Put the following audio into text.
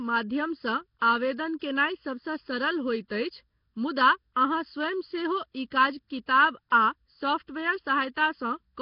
माध्यमसँ आवेदन कयनाइ सबसँ सरल होइत अछि मुदा अहाँ स्वयँ सेहो ई काज किताब आ सॉफ्टवेयर सहायतसँ